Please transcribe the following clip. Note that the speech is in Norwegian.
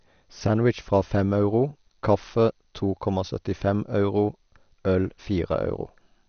Sandwich fra 5 euro, kaffe 2,75 euro, øl 4 euro.